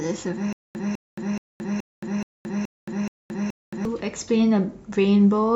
is a very to explain a rainbow